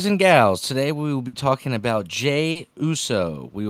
and gals, today we will be talking about Jey Uso. We